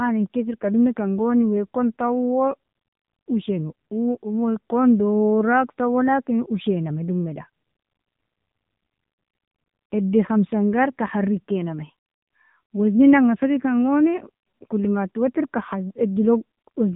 taban in kisirka domekangoni wekon tawo ushen wekon dorak tawolakini ushename dummeda edi khamsangarka harrikename, wezninanga firgkangoni kulimatuwaterka edilog